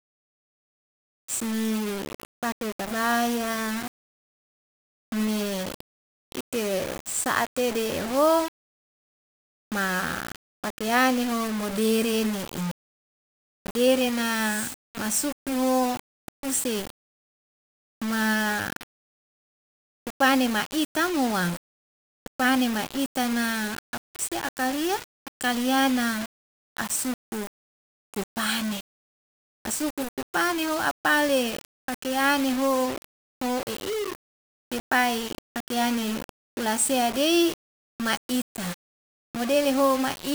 si pake kabaya me ite'e sa'ate de ho ma pakeyani ho modereni'i moderan a masuku o akuse ma kupane ma'ita moa kupane ma'ita na akuse akalia kaliana asuku kupane asuku kupane wa apale pakeyane ho ho'i i lepai pakeyane ula sea dei ma'ita modele ho ma'ita